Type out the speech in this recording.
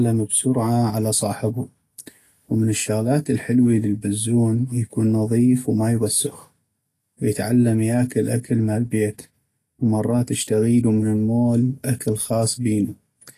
بسرعة على صاحبو ، ومن الشغلات الحلوي للبزون يكون نظيف ومايوسخ ، ويتعلم يأكل اكل مال بيت ، ومرات اشتغيلو من المول اكل خاص بينو